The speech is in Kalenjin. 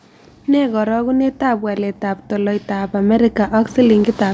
Nee karogunetap waletap tolaitap amerika ak silingiitap